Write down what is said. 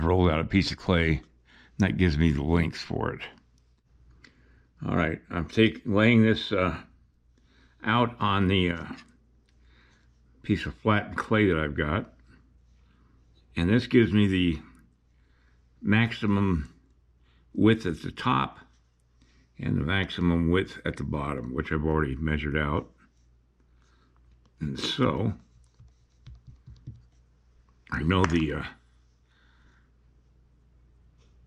rolled out a piece of clay, and that gives me the length for it. All right, I'm take, laying this uh, out on the uh, piece of flattened clay that I've got. And this gives me the maximum width at the top and the maximum width at the bottom, which I've already measured out. And so, I know the uh,